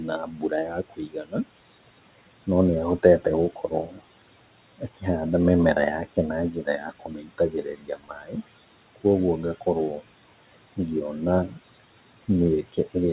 na mbura ya kũigana, no nĩahotete gũkorwo akĩhanda mĩmera yake na njĩra ya kũmĩitagĩrĩria maĩ. Kuoguo ngakorwo ngĩona mĩeke ĩrĩa